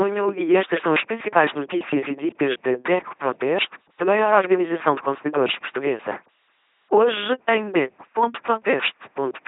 junho, e estas são as principais notícias e dicas da DECO Proteste, a maior organização de consumidores portuguesa. Hoje, em DECO.proteste.pt,